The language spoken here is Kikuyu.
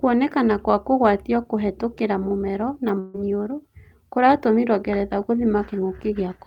Kuonekana kwa kũgwatio kũhetũkĩra mũmero na maniũrũ kũratumĩrwo Ngeretha gũthima Kĩng'ũki gĩa